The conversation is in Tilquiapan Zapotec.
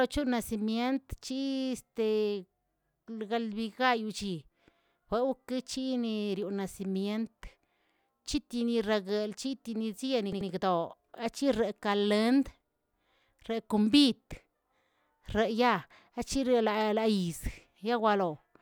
choracho nacmient chi galbigayi beokechinii grionacimient, chitini reguelə tinichianigdoꞌo achirrekalend, rekombit, reyaa chiriolalayiztg yewaro,